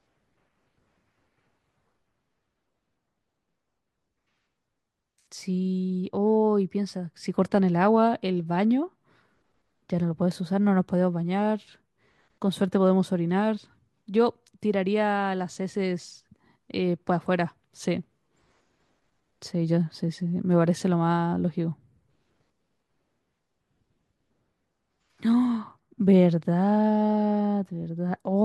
Si, oh, y piensa, si cortan el agua, el baño, ya no lo puedes usar, no nos podemos bañar. Con suerte podemos orinar. Yo tiraría las heces eh, para afuera. Sí, sí, yo, sí, sí, sí. Me parece lo más lógico. ¡Oh! ¿Verdad? ¿Verdad?